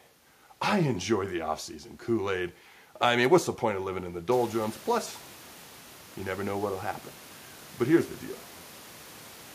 I enjoy the offseason Kool Aid. I mean, what's the point of living in the doldrums? Plus, you never know what'll happen. But here's the deal